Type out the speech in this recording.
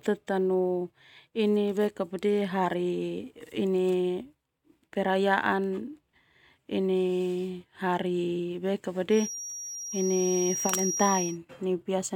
ita tanu perayaan hari ini perayaan ini hari ini Valentine ini biasa